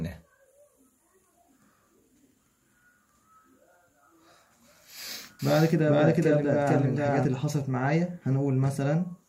عنها بعد كده ابدا اتكلم بقى عن الحاجات اللي حصلت معايا هنقول مثلا